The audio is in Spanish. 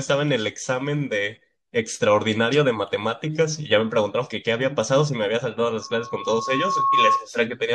estaba en el examen de extraordinario de matemáticas y ya me preguntaron que qué había pasado si me había saltado las clases con todos ellos y les mostré que tenía